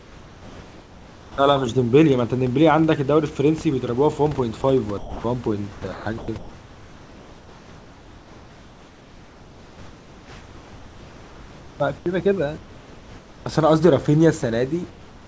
لا لا مش ديمبلي ما انت ديمبلي عندك الدوري الفرنسي بيضربوها في 1.5 ولا 1. point حاجه كده لا، كده كده اصل انا قصدي رافينيا السنه دي